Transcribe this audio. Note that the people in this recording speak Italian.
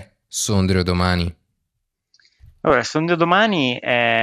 Sondrio Domani? Allora, il Sondrio Domani è,